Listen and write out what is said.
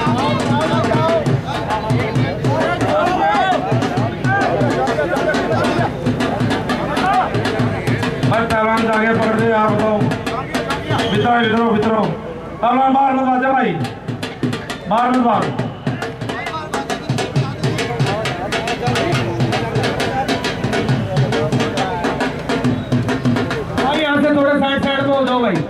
पहलवान तो आगे पकड़ दे आप बताओ बितरो बितरो बितरो पहलवान बाहर मत भाजा भाई बाहर मत बाहर थोड़ा साइड साइड में हो जाओ भाई